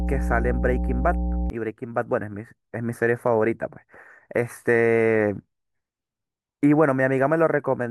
que sale en Breaking Bad. Y Breaking Bad, bueno, es mi, es mi serie favorita, pues. Este, y bueno, mi amiga me lo recomendó